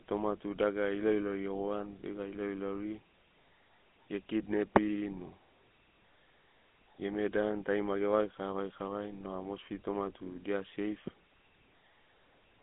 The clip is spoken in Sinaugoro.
toma tu dagara ilauilauri ge goranai veiga ilauilauri ge kidnepin o ge medani tarima ge vagi kava vagi kavarini noga mosibi toma tu dia seif.